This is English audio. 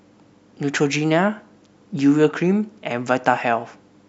Neutrogena Urea Cream and Vitahealth